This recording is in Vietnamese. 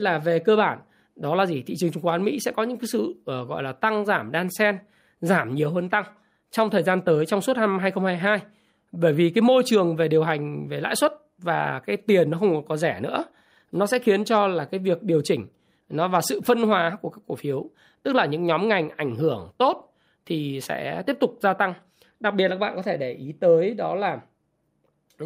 là về cơ bản đó là gì? Thị trường chứng khoán Mỹ sẽ có những cái sự uh, gọi là tăng giảm đan xen, giảm nhiều hơn tăng trong thời gian tới trong suốt năm 2022 bởi vì cái môi trường về điều hành về lãi suất và cái tiền nó không có rẻ nữa nó sẽ khiến cho là cái việc điều chỉnh nó và sự phân hóa của các cổ phiếu tức là những nhóm ngành ảnh hưởng tốt thì sẽ tiếp tục gia tăng đặc biệt là các bạn có thể để ý tới đó là